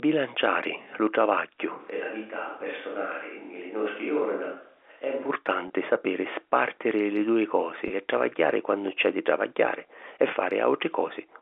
bilanciari lu travagghiu e la vita personali nni li nostri jorna, è mpurtanti sapiri spàrtiri li dui cosi e travagghiari quannu c’è di travagghiari e fari àutri cosi